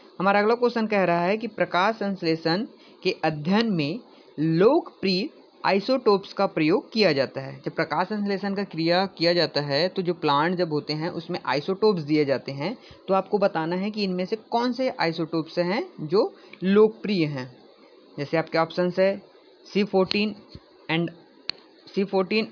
हमारा अगला क्वेश्चन कह रहा है कि प्रकाश संश्लेषण के अध्ययन में लोकप्रिय आइसोटोप्स का प्रयोग किया जाता है जब प्रकाश संश्लेषण का क्रिया किया जाता है तो जो प्लांट जब होते हैं उसमें आइसोटोप्स दिए जाते हैं तो आपको बताना है कि इनमें से कौन से आइसोटोप्स हैं जो लोकप्रिय हैं जैसे आपके ऑप्शंस है C fourteen and C fourteen